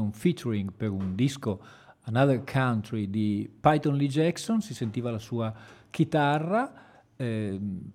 un featuring per un disco Another Country di Python Lee Jackson, si sentiva la sua chitarra, ehm, eh,